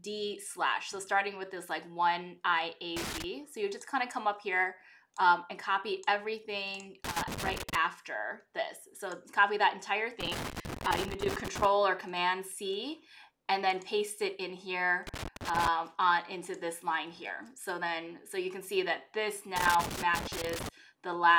D slash. So starting with this like one I A Z. So you just kind of come up here um, and copy everything uh, right after this. So copy that entire thing. Uh, you can do control or command C and then paste it in here um, on into this line here. So then, so you can see that this now matches the last